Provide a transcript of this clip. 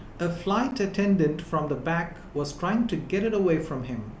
a flight attendant from the back was trying to get it away from him